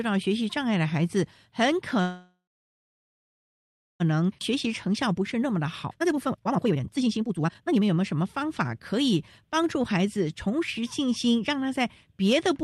道学习障碍的孩子很可能学习成效不是那么的好，那这部分往往会有点自信心不足啊。那你们有没有什么方法可以帮助孩子重拾信心，让他在别的部